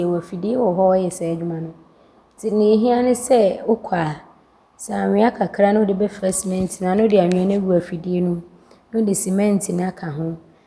yɛwɔ afidie wɔ hɔ a ɔyɛ saa adwuma no nti deɛ ohia ne sɛ, wokɔ a, sɛ anwea kakra ne wode bɛfra sementi no a ne wode anwea no agu afidie ne mu ne wode sementi no aka ho